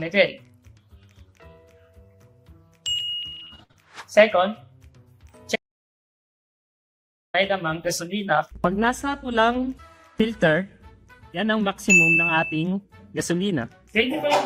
level. Second, check may lamang gasolina. Pag nasa pulang filter, yan ang maximum ng ating gasolina. 25